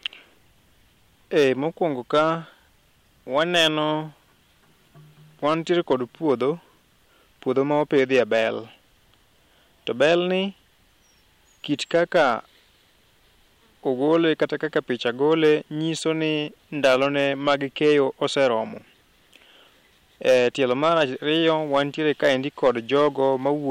e mokuong'o ka waneno ,wantiere kod puodho mopidhie bel ,to bl ni kik kaka ogole kata kaka picha gole nyiso ni ndalo ne mag keyo oseromo,e tielo mar ariyo wantiere kaendi kod jogo mawuotho